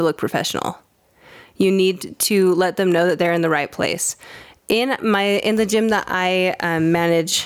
look professional. You need to let them know that they're in the right place. In my in the gym that I um, manage